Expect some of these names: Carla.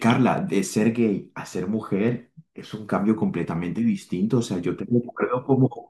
Carla, de ser gay a ser mujer es un cambio completamente distinto. O sea, yo te recuerdo como...